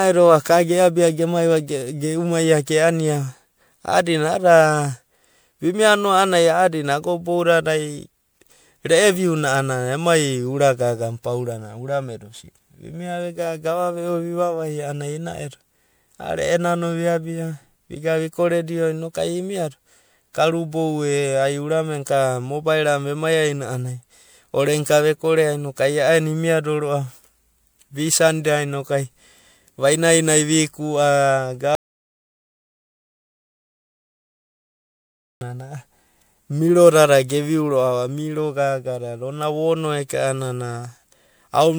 va ka ge abia gemai geumaia ge’aniava a’adina, a’adina vimia ano a’anana ai a’adia ago da boudada re’e viuna a’anana emai ura gagana pauranana ureme da osidi. Viuna vegana gava veo vivai a’anana ai noku ai inoedo. Re’e nana viabia iga vikoredio noku ai imiado ikarubou e ai urame naka mobaela vemai aina a’anana orena ka vekorea noku ai a’aenane orena ka vekorea noku ai a’aenana imia do ro’ava, visanda noku ai vainainai vikua, gava eka’ananai miro dada geriu roa’va ino gaga dada, ona vo. ono eke’ananai